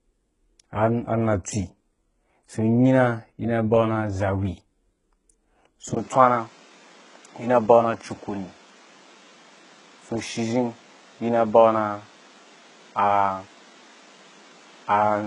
a natswi sun nyina, ina yi ba gu dan zauri, sun tswana ina yi ba gun dan cukuni, sun shizen i na yi bagu dan a a a